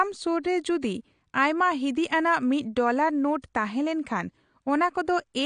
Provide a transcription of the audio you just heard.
ᱥᱳᱨᱨᱮ ᱡᱩᱫᱤ ᱟᱭᱢᱟ ᱦᱤᱫᱤᱡ ᱟᱱᱟᱜ ᱢᱤᱫ ᱰᱚᱞᱟᱨ ᱱᱳᱴ ᱛᱟᱦᱮᱸ ᱞᱮᱱᱠᱷᱟᱱ ᱚᱱᱟ ᱠᱚᱫᱚ